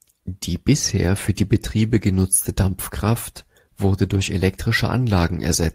Die bisher für die Betriebe genutzte Dampfkraft wurde durch elektrische Anlagen ersetzt.